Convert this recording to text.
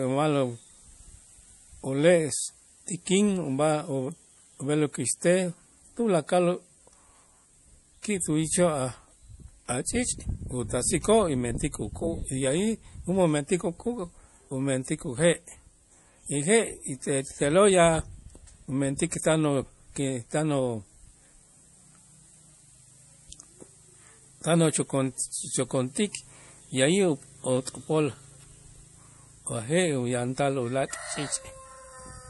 uma'lo' ule' tikin unb'aj o ub'el ukäxtej tulakal ki' tuyichoo' a'-a' ch'iich' utasikoo' y mentik uk'u' y de allí jun umentik uk'u' umentik uje' y je' y te- te'lo' ya umentik tan u que tan u tan uchukon chokontik y alli u ot pol o a' je' uyantal ulaak' ch'iich'